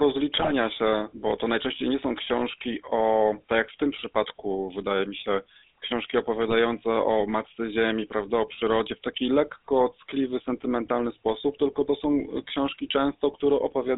rozliczenia się, bo to najczęściej nie są książki o, tak jak w tym przypadku, wydaje mi się, książki opowiadające o matce ziemi, prawda, o przyrodzie w taki lekko ckliwy, sentymentalny sposób, tylko to są książki często, które opowiadają